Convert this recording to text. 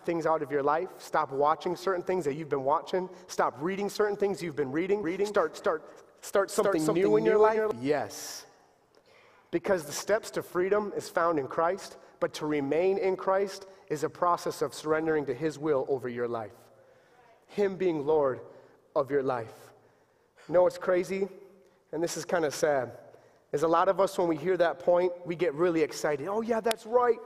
things out of your life? Stop watching certain things that you've been watching? Stop reading certain things you've been reading? Start, start something new in your life? Yes. Because the steps to freedom is found in Christ, but to remain in Christ is a process of surrendering to His will over your life, Him being Lord of your life. You know what's crazy? And this is kind of sad. Is a lot of us, when we hear that point, we get really excited. Oh, yeah, that's right.